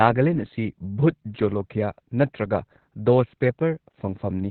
ꯅꯥꯒꯥꯂꯦꯟꯗ ꯑꯁꯤ ꯚꯨꯠ ꯖꯣꯂꯣꯀ꯭ꯌꯥ ꯅꯠꯇ꯭ꯔꯒ ꯗꯣꯁꯠ ꯄꯦꯞꯄꯔ ꯐꯪꯐꯝꯅꯤ꯫